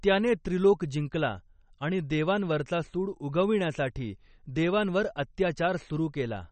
त्याने त्रिलोक जिंकला आणि देवांवरचा सूड उगविण्यासाठी देवांवर अत्याचार सुरू केला.